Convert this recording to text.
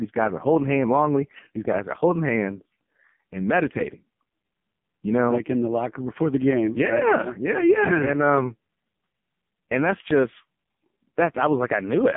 These guys are holding hand. Longley. These guys are holding hands and meditating. You know, like in the locker before the game. Yeah, right? yeah, yeah. yeah. and um, and that's just that's. I was like, I knew it.